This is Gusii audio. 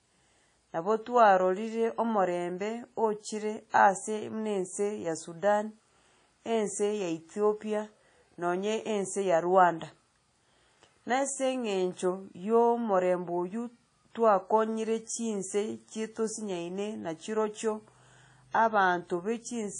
nabo twarorire omorembe ochire ase muna ense ya sudan, ense ya ethiopia nonye ense ya rwanda. Na ase eng'encho ya omorembe oywo twakonyire chinse chitosinyaine nachirochio abanto ba chinse